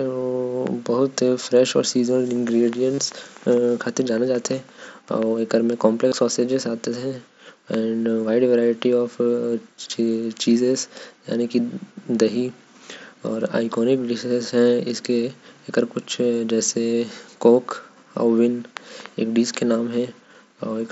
फ्रेश अउ। मौसमी सामग्री बर जाना जाथे। फ्रांस के पाक शैली में आथे पनीर अउ। दारू मशरुम के संघे। एहि सब वहा के लोग मन